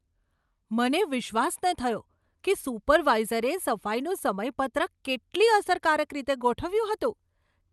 મને વિશ્વાસ ન થયો કે સુપરવાઇઝરે સફાઈનું સમયપત્રક કેટલી અસરકારક રીતે ગોઠવ્યું હતું!